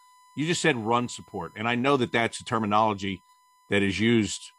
You just said run support, and I know that that's a terminology that is used